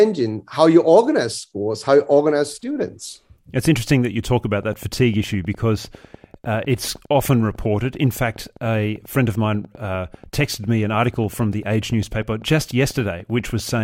changing how you organize schools, how you organize students. It's interesting that you talk about that fatigue issue because uh, it's often reported. In fact, a friend of mine uh, texted me an article from the Age newspaper just yesterday, which was saying